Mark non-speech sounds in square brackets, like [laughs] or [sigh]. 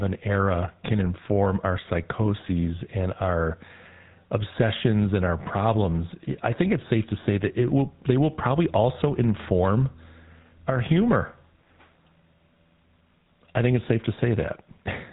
an era can inform our psychoses and our obsessions and our problems. I think it's safe to say that it will they will probably also inform our humor. I think it's safe to say that. [laughs]